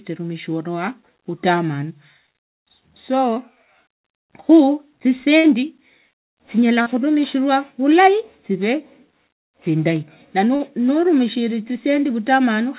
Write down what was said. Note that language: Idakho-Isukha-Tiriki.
zirumishirwa vutamanu.